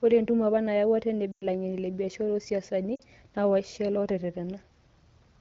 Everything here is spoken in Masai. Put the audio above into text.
Ore entumo apa nayaua teneb ilangeni le biashara osiasani naa Washiali oteretena.